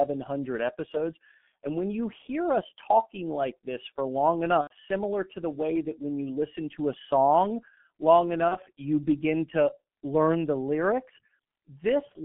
700 episodes. And when you hear us talking like this for long enough, similar to the way that when you listen to a song long enough, you begin to learn the lyrics, this